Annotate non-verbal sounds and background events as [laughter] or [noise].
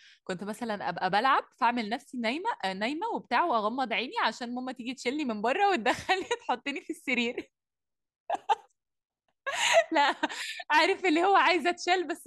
كنت مثلا ابقى بلعب فاعمل نفسي نايمة آه، نايمة وبتاع واغمض عيني عشان ماما تيجي تشيلني من بره وتدخلني [laughs] تحطني في السرير [laughs] لا عارف اللي هو عايزة اتشال بس